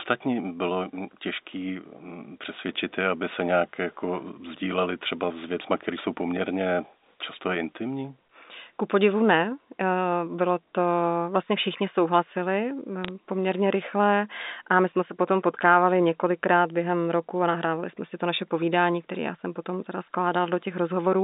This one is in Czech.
ostatní bylo těžký mm, přesvědčit je, aby se nějak jako sdíleli třeba s věcma, které jsou poměrně často intimní? Ku podivu ne, Eh, bylo to, vlastně všichni souhlasili eh, poměrně rychle a my jsme se potom potkávali několikrát během roku a nahrávali jsme si to naše povídání, které já jsem potom teda skládala do těch rozhovorů,